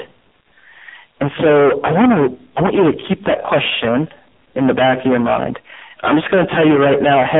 And so I want to I want you to keep that question in the back of your mind. I'm just going to tell you right now ahead